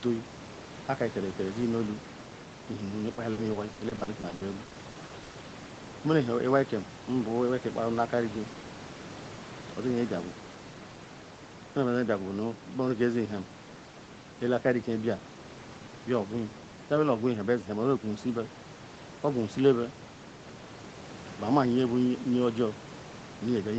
No-otayi aka kuru ozi olu ihe nu ikpaha iwai ka. Lebadu kanabia ori nowene ha iwai ken bu iwai ikpa ru nu akarike ozinye biagu nhe meru be biayagu banu beweruke ziri nu ham ele-akarike bia egwu be biale nu nhe beziham beyi oqwusi be, be qwusibe bemanye bunye ojor nu nye bia